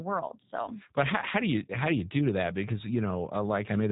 world. So, but how, how do you how do you do to that? Because you know, uh, like I made the